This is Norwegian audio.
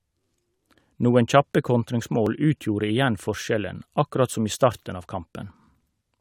Noen kjappe kontringsmål utgjorde igjen forskjellen, akkurat som i starten av kampen.